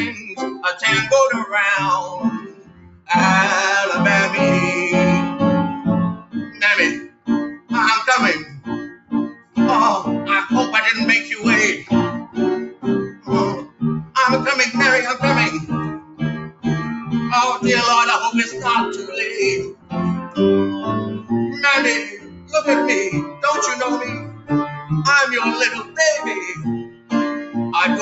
Mary, Mary, Oh, dear Lord, I hope it's not too late.